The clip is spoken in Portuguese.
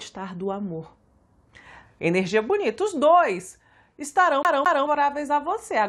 do amor. Energia bonita, os dois estarão favoráveis a você.